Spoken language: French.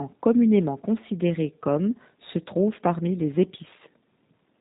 communément considérés comme se trouvent parmi les épices.